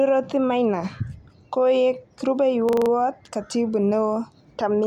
Dorothy Maina koik rubewot Katibu Neo